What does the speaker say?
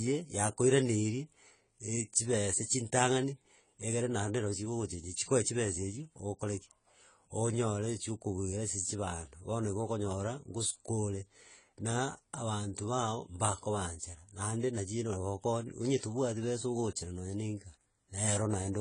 yakoiraneirie echibesa chintang'ani egere naende no chigogochengi chikoe chibesa echio okore ki onyore echia okoburugera ase chibando. Bono iga okonyora, ngosuka ore, na abanto bago mbakoba nchara, naende na jiro nabo okooni, onye tobwati besa ogochera nonye nka, nero naende